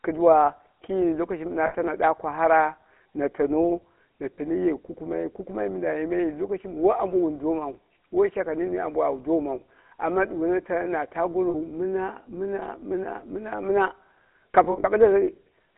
kidduwa ki lokoci mɨna taana da kwana na tano ye kukumai, kukumai mindei ana yi mayi lokaci shimi woi ambo wun dommau amma ɗuwono dono na taa gorowu mɨna mɨna mɨna mɨna ah kapin ka ɓale